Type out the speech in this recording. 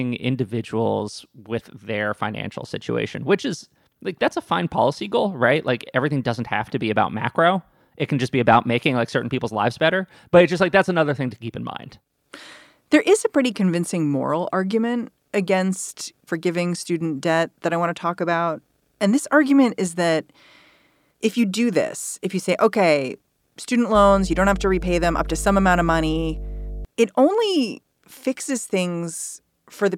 individuals with their financial situation which is like that's a fine policy goal right like everything doesn't have to be about macro it can just be about making like certain people's lives better. But it's just like that's another thing to keep in mind. There is a pretty convincing moral argument against forgiving student debt that I want to talk about. And this argument is that if you do this, if you say, okay, student loans, you don't have to repay them up to some amount of money, it only fixes things for the